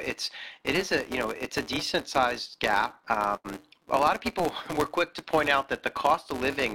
it's it is a you know it's a decent sized gap um, a lot of people were quick to point out that the cost of living